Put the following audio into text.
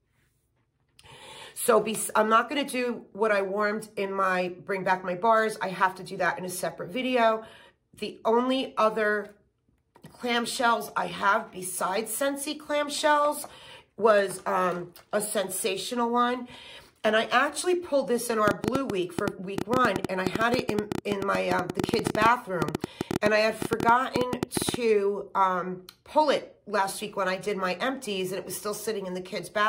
So be, I'm not going to do what I warmed in my bring back my bars. I have to do that in a separate video. The only other clamshells I have besides Scentsy clamshells was um, a sensational one. And I actually pulled this in our blue week for week one, and I had it in, in my uh, the kids' bathroom. And I had forgotten to um, pull it last week when I did my empties, and it was still sitting in the kids'